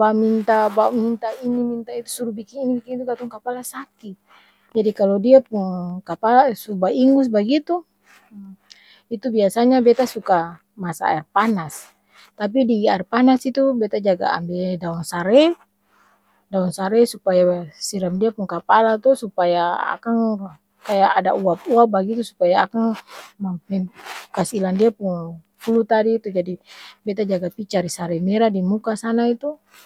baminta-baminta ini minta itu suru biking ini biking itu katong kapala saki! Jadi kalo dia pung kapala su baingos bagitu, itu biasanya beta suka masa aer panas, tapi di aer panas itu beta jaga ambe daong sare, daong sare supaya siram dia pung kapala to, supaya akang kaya ada uap-uap bagitu supaya akang kas ilang dia pung flu tadi tu jadi beta jaga pi cari sari mera di muka sana itu,